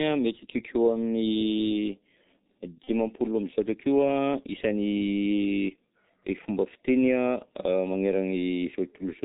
mety akekeo amin'ny dimampolo amby zato akeo an, isan'ny fomba fiteny an, a manerana izao tontolo izao